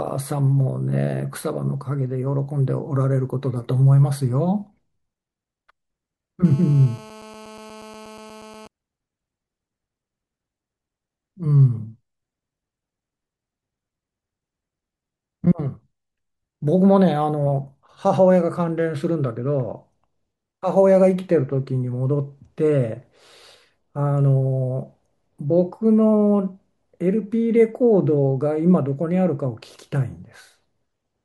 母さんもね、草葉の陰で喜んでおられることだと思いますよ。うんうん。うん僕もね、あの、母親が関連するんだけど、母親が生きてる時に戻って、あの、僕の LP レコードが今どこにあるかを聞きたいんです。